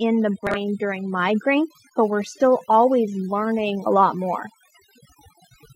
in the brain during migraine, but we're still always learning a lot more